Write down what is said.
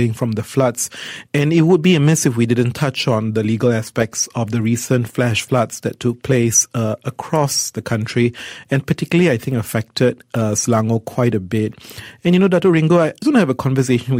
from the floods. And it would be amiss if we didn't touch on the legal aspects of the recent flash floods that took place uh, across the country, and particularly, I think, affected uh, quite a bit. And, you know, Datuk Ringo, I just want to have a conversation